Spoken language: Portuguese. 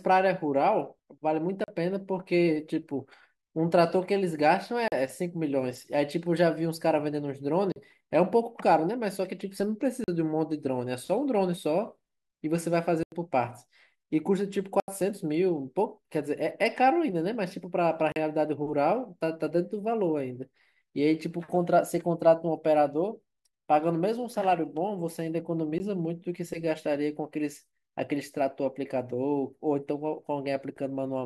para área rural, vale muito a pena porque, tipo, um trator que eles gastam é, é 5 milhões. Aí, tipo, eu já vi uns caras vendendo uns drones. É um pouco caro, né? Mas só que, tipo, você não precisa de um monte de drone. É só um drone só e você vai fazendo por partes. E custa, tipo, 400 mil, um pouco. Quer dizer, é, é caro ainda, né? Mas, tipo, para para a realidade rural, tá, tá dentro do valor ainda. E aí, tipo, contra, você contrata um operador Pagando mesmo um salário bom, você ainda economiza muito do que você gastaria com aqueles, aqueles trator aplicador, ou então com com alguém aplicando manualmente,